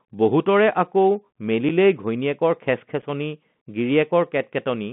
বহুতৰে আকৌ মেলিলেই ঘৈণীয়েকৰ খেচখেচনি গিৰিয়েকৰ কেটকেটনি